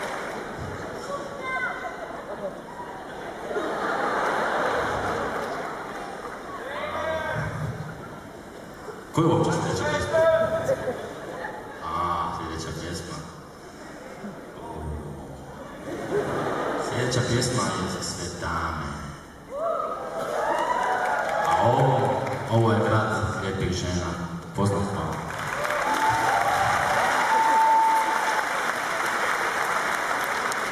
je uopće sljedeća pjesma? A, sljedeća pjesma. Sljedeća pjesma je za sve dame. A ovo, ovo je grad lijepih žena. Poznat vam.